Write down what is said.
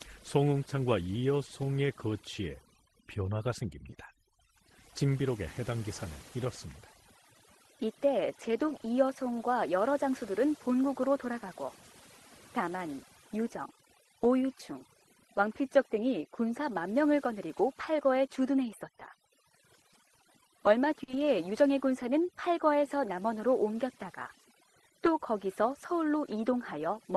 송응창과 이여송의 거취에 변화가 생깁니다. 징비록의 해당 기사는 이렇습니다. 이때 제독 이여송과 여러 장수들은 본국으로 돌아가고 다만 유정, 오유충, 왕필적 등이 군사 만 명을 거느리고 팔거에 주둔해 있었다. 얼마 뒤에 유정의 군사는 팔거에서 남원으로 옮겼다가 또 거기서 서울로 이동하여